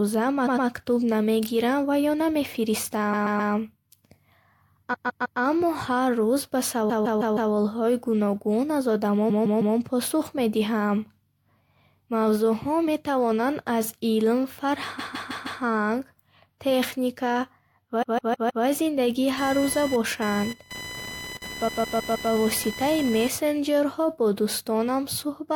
мактуб намегирам ва ё намефиристам. Аммо ҳар рӯз ба саволҳои гуногун аз одамон посух медиҳам. Мавзӯъҳо метавонанд аз илм, фарҳанг, техника ва зиндагии ҳаррӯза бошанд. Ба воситаи месенҷерҳо бо дӯстонам сӯҳбат